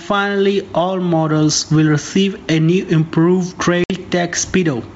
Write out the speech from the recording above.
finally all models will receive a new improved Trail Tech speedo.